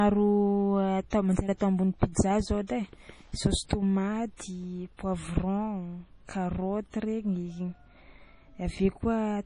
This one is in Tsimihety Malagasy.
maro ata manjary atao ambony pizza zao edy ai: saosy tômaty, poivron, karaoty regny, avy eo koa